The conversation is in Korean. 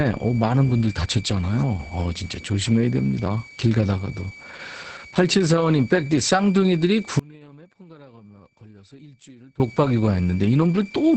어 많은 분들 다쳤잖아요. 어 진짜 조심해야 됩니다. 길 가다가도. 8745님, 백디, 쌍둥이들이 독박 이고했는데 이놈들 또